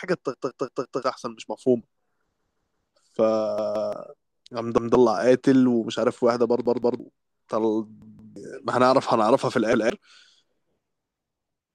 حاجه غريبه وحاجه بتحصل مش مفهومه ف قام ده طلع قاتل ومش عارف واحده برضو طل يعني ما هنعرف هنعرفها في الاخر